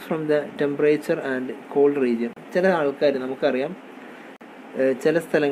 from the temperature and cold region ചില ആൾക്കാർ നമുക്കറിയാം ചില